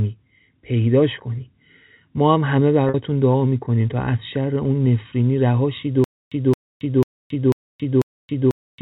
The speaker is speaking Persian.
پیداش کنی ما هم همه براتون دعا میکنیم تا از شر اون نفرینی رها شید و